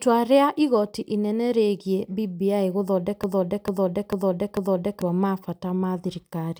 Itua rĩa igoti inene rĩgiĩ BBI gũthondeka matua ma bata ma thirikari